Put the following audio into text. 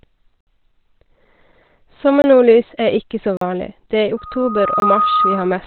Sommernordlys er ikke så vanlig , det er i oktober og mars vi har